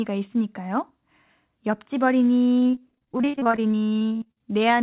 있으니까요. 옆집 어린이, 우리 집 어린이, 내 안의